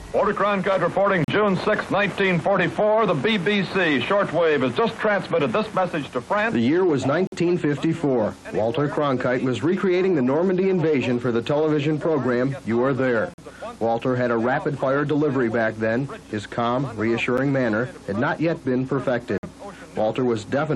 Walter Cronkite reporting June 6, 1944. The BBC shortwave has just transmitted this message to France. The year was 1954. Walter Cronkite was recreating the Normandy invasion for the television program You Are There. Walter had a rapid-fire delivery back then. His calm, reassuring manner had not yet been perfected. Walter was definitely